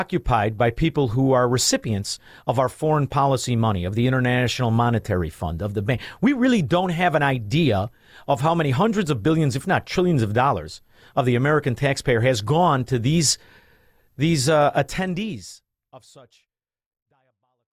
occupied by people who are recipients of our foreign policy money, of the International Monetary Fund, of the bank. We really don't have an idea of how many hundreds of billions, if not trillions of dollars, of the American taxpayer has gone to these these uh, attendees of such diabolical